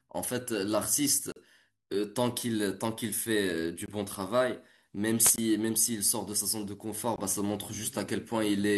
En fait, euh, l'artiste, euh, tant qu'il tant qu'il fait euh, du bon travail, même si même s'il sort de sa zone de confort, bah ça montre juste à quel point il est